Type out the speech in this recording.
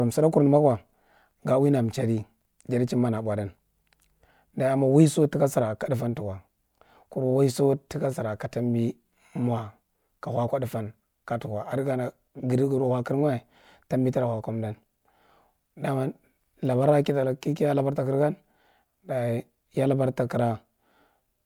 sudda kurnenaka ga uwi na chadi jati junbana bow di yan, daye amma waujo tika sirra ka thufan tuko kur waiso tika sira katambi no ka havaƙo thufan kajatu adi kana gahiru akkirghiwa tambi taruwa kathmdan, dama labara kiya labar takra gan, takra